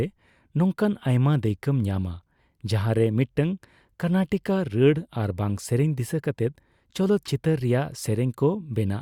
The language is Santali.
ᱨᱮ ᱱᱚᱝᱠᱟ ᱟᱭᱢᱟ ᱫᱟᱹᱭᱠᱟᱹᱢ ᱧᱟᱢᱼᱟ ᱡᱟᱦᱟᱸ ᱨᱮ ᱢᱤᱫᱴᱟᱝ ᱠᱟᱨᱱᱟᱴᱤᱠ ᱨᱟᱹᱲ ᱟᱨᱵᱟᱝ ᱥᱮᱨᱮᱧ ᱫᱤᱥᱟᱹ ᱠᱟᱛᱮ ᱪᱚᱞᱚᱛᱪᱤᱛᱟᱹᱨ ᱨᱮᱭᱟᱜ ᱥᱮᱨᱮᱧ ᱠᱚ ᱵᱮᱱᱟᱜᱼᱟ